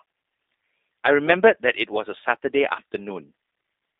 I remembered that it was a Saturday afternoon.